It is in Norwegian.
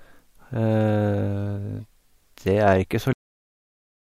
Det er ikke så